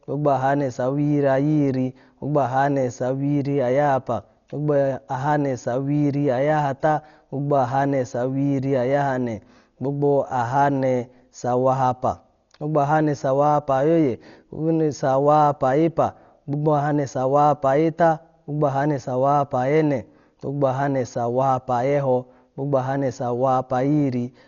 gbogbo ahane sawihiri ayihiri, gbogbo ahane sawihiri ayahapa, gbogbo ahane sawihiri ayahata, gbogbo ahane sawihiri ayahane, gbogbo ahane sawahapa, gbogbo ahane sawahapa ayoye gbogbo ahane sawahapa ayepa, gbogbo ahane sawahapa ayeta, gbogbo ahane sawahapa ayene, gbogbo ahane sawahapa ayeho, gbogbo ahane sawahapa ayihiri,